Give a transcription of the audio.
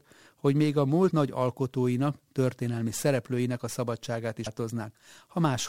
hogy még a múlt nagy alkotóinak, történelmi szereplőinek a szabadságát is korlátoznák. Ha máshogy